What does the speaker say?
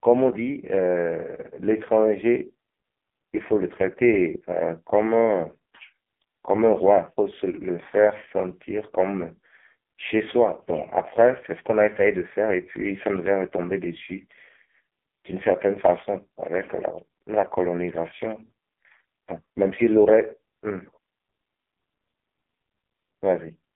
comme on dit, euh, l'étranger, il faut le traiter euh, comme un Comme un roi, il faut se le faire sentir comme chez soi. Bon, après, c'est ce qu'on a essayé de faire et puis ça nous est retombé dessus d'une certaine façon avec la, la colonisation. Bon, Même s'il aurait... Hmm, vas-y.